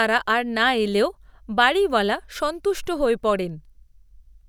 তারা আর নাএলেও, বাড়িওলা, সন্তুষ্ট হয়ে পড়েন